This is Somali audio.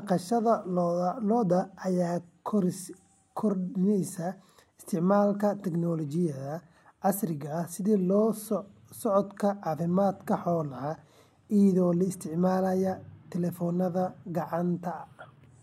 Dhaqashada lo'da lo'da ayaa kordhisay isticmaalka tignoolajiyada casriga ah sida la socodka caafimaadka xoolaha iyadoo la isticmaalayo taleefannada gacanta.